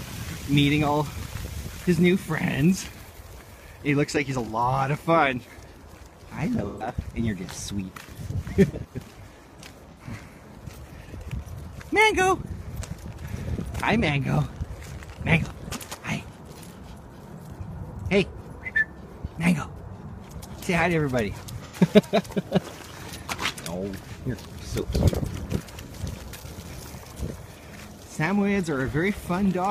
meeting all his new friends. He looks like he's a lot of fun. Hi, Lola. And you're just sweet. Mango! Hi, Mango. Mango. Hi. Hey. Mango. Say hi to everybody. oh, you're so cute. Samoyeds are a very fun dog